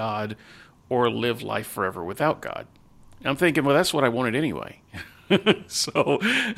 God or live life forever without God. And I'm thinking, well, that's what I wanted anyway. so,